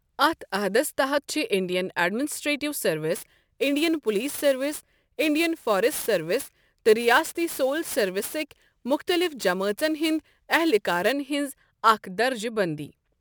اتھ عٔہدَس تَحَت چھِ Indian Administrative Service, Indian Police Service, Indian Forest Service تہٕ ریاستی سول سروسٕک مختلف جَمٲژن ہنٛد اہلکارن ہنٛز اکھ درجہِ بندی۔